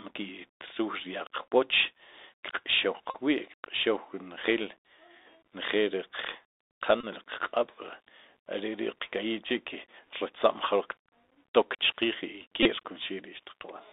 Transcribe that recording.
ki'truw rya'l qwooch kq'xow qwi' i kq'xow njeel, njel riq qan riq q'aab' are'ri qka'yij chi' ke ratza'm jroq tok chqiij i ke rkunxik ri'xtiq b'an.